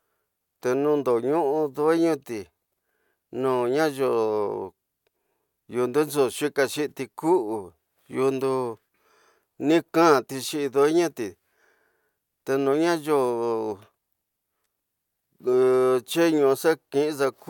te no nduñuu dueñoti no ñayo yundu xa xikati ku'u yundu nikati xi’i duenoti te no ñayo che’exa